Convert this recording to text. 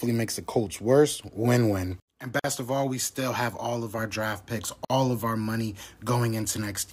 makes the Colts worse. Win win. And best of all, we still have all of our draft picks, all of our money going into next